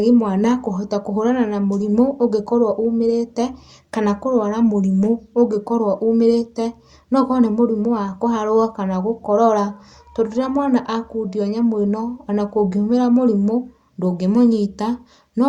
mwana kũhota kũhũrana na mũrimũ ũngĩkorwo umĩrite, kana kũrwara mũrimũ ũngĩkorwo umĩrite, no gũkorwo nĩ mũrimũ wa kũharwo kana gũkorora. Tondu rĩrĩa mwana akundio nyamũ ĩno ona kũngiumĩra mũrimũ ndũngĩmũnyita, no